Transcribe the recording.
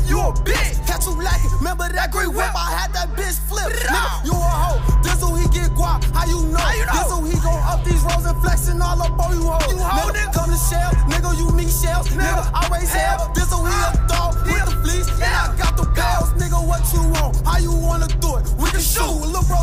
flip. Nigga, you a hoe. This who he get guap. How you know? How you know? This who he gon' up these roads and flexin' all up on you hoes. You hoe, nigga, nigga. Come to shell, nigga, you need shells. Nigga, nigga I raise hell. hell. This who he a dog yeah. with the fleece. Yeah. And I got the balls, nigga. What you want? How you wanna do it? We can shoot. shoot. Lil' bro